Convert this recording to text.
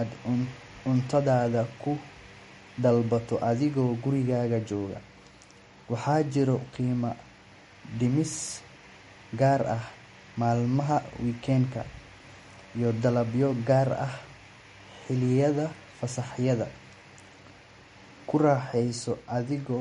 cuntadaada ku dalbato adigoo gurigaaga jooga. Waxaa jira qiimo dhimis gaar ah maalmaha weekend-ka iyo dalabyo gaar ah xilliyada fasaxyada. Ku raaxayso